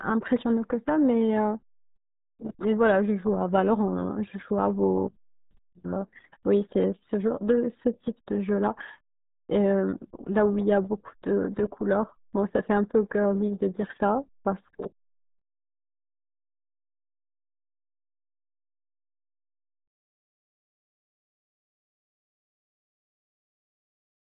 impressionnant que ça, mais... euh, Mais voilà, je joue à Valorant, hein. je joue à WoW. euh, Oui, c'est ce genre de ce type de jeu-là. Et euh, là où il y a beaucoup de, de couleurs. Bon, ça fait un peu girly de dire ça, parce que